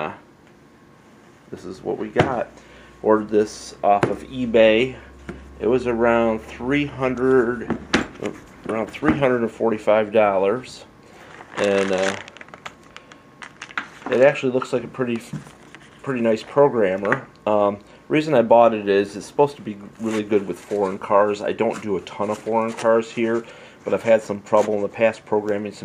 this is what we got. Ordered this off of eBay. It was around 300 around $345, and uh, it actually looks like a pretty pretty nice programmer. Um, reason I bought it is it's supposed to be really good with foreign cars. I don't do a ton of foreign cars here, but I've had some trouble in the past programming some